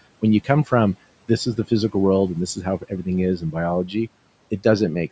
when you come from this is the physical world and this is how everything is in biology, it doesn't make